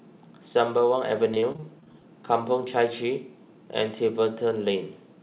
Sembawang Avenue Kampong Chai Chee and Tiverton Lane